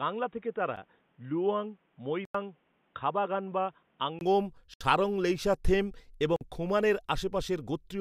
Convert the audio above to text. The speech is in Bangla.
কাংলা থেকে তারা, লুওয়াং, মোইরাং, খাবা গানবা, আঙ্গোম, সারং লেইশাংথেম এবং খুমানের আশেপাশের গোত্রীয়